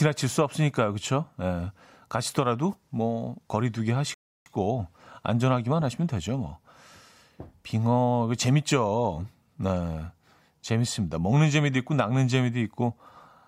지나칠 수 없으니까요, 그렇죠? 예, 가시더라도 뭐 거리두기 하시고 안전하기만 하시면 되죠, 뭐. 빙어 재밌죠. 네, 재밌습니다. 먹는 재미도 있고 낚는 재미도 있고